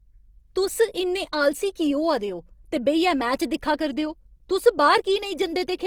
तुस इन्ने आलसी की होआ दे ओ ते बेहियै मैच दिक्खा करदे ओ? तुस बाह्‌र की नेईं जंदे ते